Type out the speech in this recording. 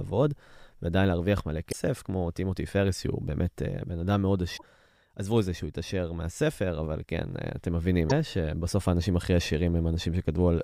לעבוד, ועדיין להרוויח מלא כסף, כמו טימותי פריס, שהוא באמת אה, בן אדם מאוד עשיר. עזבו את זה שהוא התעשר מהספר, אבל כן, אה, אתם מבינים זה, שבסוף האנשים הכי עשירים הם אנשים שכתבו על,